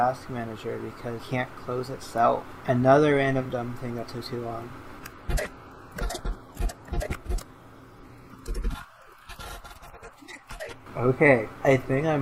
task manager because it can't close itself. Another random dumb thing that took too long. Okay, I think I